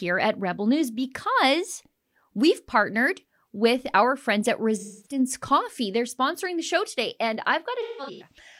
here at Rebel News because we've partnered with our friends at Resistance Coffee. They're sponsoring the show today, and I've got to tell you,